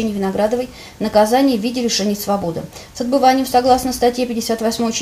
Виноградовой наказания в виде лишения свободы. С отбыванием согласно статье 58